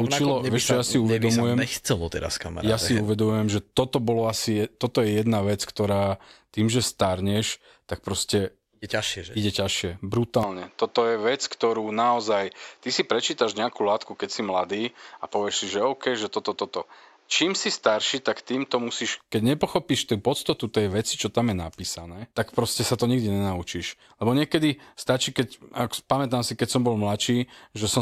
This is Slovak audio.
učilo, vieš čo, ja si uvedomujem... nechcelo teraz, kamarát. Ja si uvedomujem, že toto bolo asi, toto je jedna vec, ktorá tým, že starneš, tak proste Ide ťažšie, že? Ide ťažšie, brutálne. Toto je vec, ktorú naozaj, ty si prečítaš nejakú látku, keď si mladý a povieš si, že OK, že toto, toto čím si starší, tak tým to musíš, keď nepochopíš tú podstatu tej veci, čo tam je napísané, tak proste sa to nikdy nenaučíš. Lebo niekedy stačí, keď, ak pamätám si, keď som bol mladší, že som